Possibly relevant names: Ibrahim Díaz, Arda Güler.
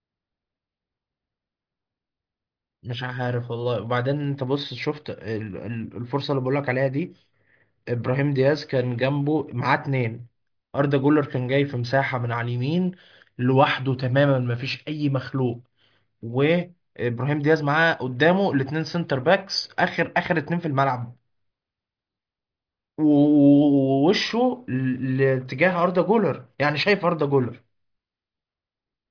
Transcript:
مش عارف والله وبعدين انت بص شفت ال... ال- الفرصه اللي بقول لك عليها دي ابراهيم دياز كان جنبه معاه اتنين اردا جولر كان جاي في مساحه من على اليمين لوحده تماما مفيش اي مخلوق وابراهيم دياز معاه قدامه الاتنين سنتر باكس اخر اخر اتنين في الملعب ووشه ل- لاتجاه اردا جولر يعني شايف اردا جولر